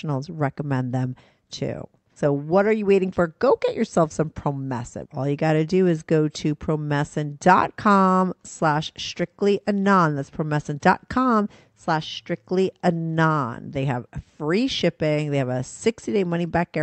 recommend them too. So, what are you waiting for? Go get yourself some Promescent. All you got to do is go to promescent.com slash strictly anon. That's promescent.com slash strictly anon. They have free shipping, they have a 60 day money back